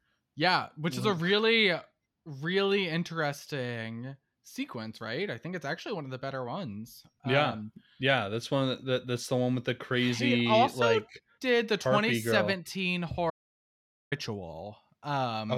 Yeah, which is a mm. really, really interesting sequence, right? I think it's actually one of the better ones. Yeah, um, yeah, that's one. The, that's the one with the crazy also, like did the 2017 girl. horror Ritual. Um,